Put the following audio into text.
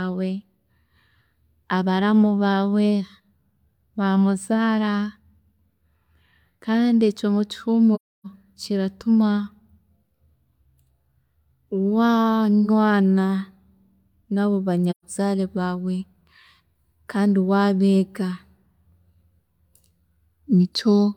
baawe, abaramu baawe, ba muzaara kandi ekyo kihuumuro kiratuma wanywaana na bo banyabuzaare baawe kandi waabeega, nikyo